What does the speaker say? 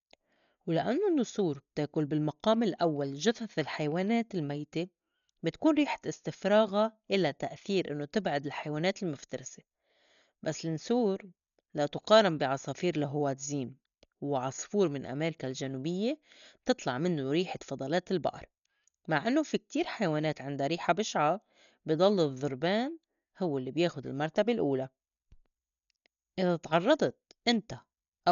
ولإنّو النّسور بتاكُل بالمقام الأوّل جُثث الحيوانات الميتة بتكون ريحة إستفراغا إلا تأثير إنّو تبعد الحيوانات المفترسة بس النسور لا تُقارن بي عصافير الهواتزين وهوّ عصفور من أميركا الجنوبيّة بتطلع منّو ريحة فضلات البقر، مع إنّو في كتير حيوانات عِندا ريحة بشعة بي ضلّو الظربان هوّ الّي بياخد المرتبة الأولى. إذا تعرّضت إنت